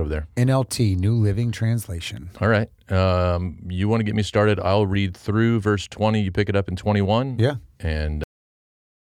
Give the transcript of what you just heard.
over there? NLT, New Living Translation. All right, um, you want to get me started? I'll read through verse 20. You pick it up in 21. Yeah. And